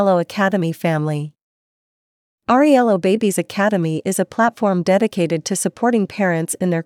Academy family. Arielo Babies Academy is a platform dedicated to supporting parents in their